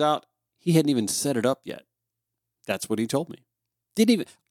out he hadn't even set it up yet. That's what he told me. Didn't even.